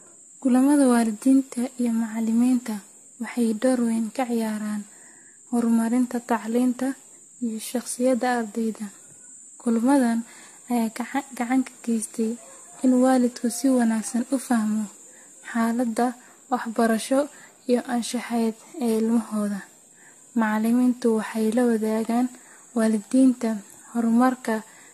Kulamada waalidiinta iyo macallimiinta waxay door weyn ka ciyaaraan horumarinta tacliinta iyo shaqsiyadda ardayda. Kulamadan ayaa gacan ka geysta in waalidku si wanaagsan u fahmo xaaladda waxbarasho iyo anshaxeed ee ilmahooda. Macallimiintu waxay la wadaagaan waalidiinta horumarka